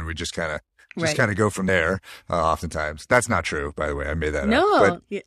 we just kind of just right. kind of go from there. Uh, oftentimes, that's not true, by the way. I made that no. up. but,